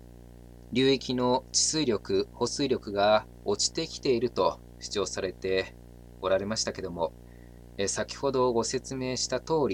流域の治水力、保水力が落ちてきていると主張されておられましたけども、え先ほどご説明した通